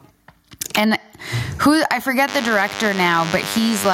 and who I forget the director now, but he's